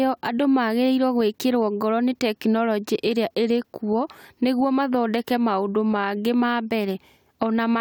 ĩyo, andũ magĩrĩirũo gwĩkĩrũo ngoro nĩ tekinolonjĩ iria irĩ kuo nĩguo mathondeke maũndũ mangĩ ma mbere, o na